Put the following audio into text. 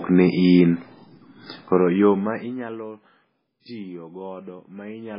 ne in. Koro yoo ma inyalo tiyo godo ma inyalo